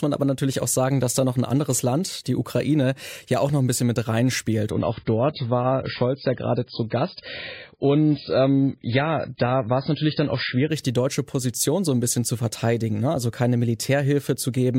man aber natürlich auch sagen, dass da noch ein anderes Land, die Ukraine, ja auch noch ein bisschen mit reinspielt. Und auch dort war Scholz ja gerade zu Gast. Und ähm, ja, da war es natürlich dann auch schwierig, die deutsche Position so ein bisschen zu verteidigen. Ne? Also keine Militärhilfe zu geben,